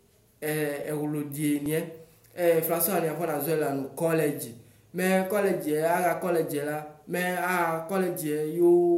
ɛwludiɛ nyɛ frasɛ wani afɔ nazɔɛ lanu kɔlɛdzi mɛ axa kɔkɛdziɛ la mɛ axa kɔkɛdziɛ yu